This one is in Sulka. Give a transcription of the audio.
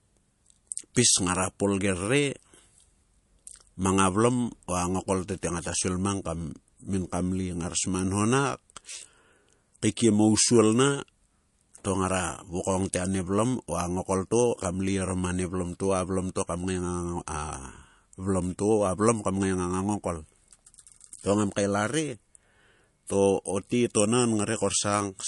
pis, ngara polger re mang a vlom, o a ngokol to te ngata svil mang kam, min kam lei. Ngar sma nho na, kaikiem o usuol na, to ngara vokong te ane vlom, o, a ngokol to kam lei orom ani vlom to, a vlom to kam ngae ngang a a vlom to, a vlom kam ngae ngang a ngokol. To ngam kael are, to otet onan ngare korsang